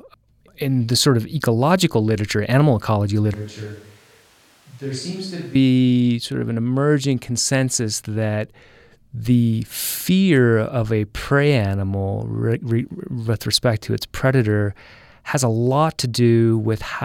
in the sort of ecological literature, animal ecology literature, there seems to be sort of an emerging consensus that the fear of a prey animal re- re- with respect to its predator has a lot to do with